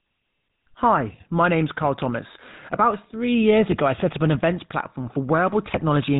Hi, my name's Carl Thomas. About three years ago, I set up an events platform for wearable technology